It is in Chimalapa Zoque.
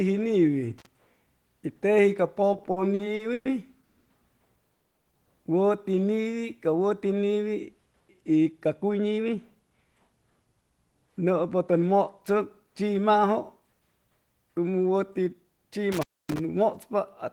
chiji niwi y teji ca papu niwi wuti niwi ca wuti niwi y ca cuyniwi nupa ni mutsu chimaju tumu wuti chimaju mutspa